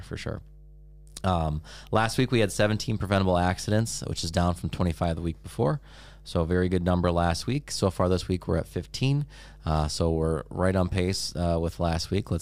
for sure. Um, last week we had 17 preventable accidents, which is down from 25 the week before. So very good number last week. So far this week we're at 15. Uh, so we're right on pace uh, with last week. Let's